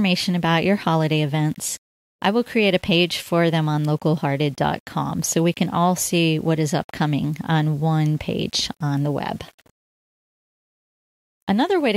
information about your holiday events, I will create a page for them on localhearted.com so we can all see what is upcoming on one page on the web. Another way to